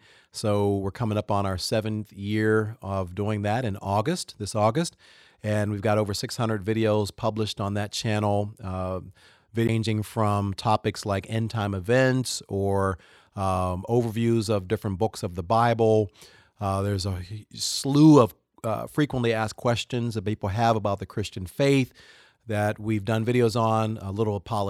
So we're coming up on our seventh year of doing that in August, this August. And we've got over 600 videos published on that channel. Uh, videos ranging from topics like end time events or um, overviews of different books of the Bible. Uh, there's a slew of uh, frequently asked questions that people have about the Christian faith that we've done videos on a uh, little